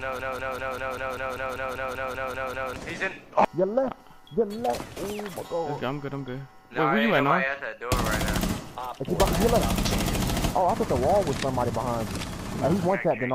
He's in. Oh. Your left. Your left. Oh, my God. let I'm good. I'm good. No, Wait, where you at now? at that door right now. Uh, you Oh, I thought the wall was somebody behind you. he's one tap, Denard.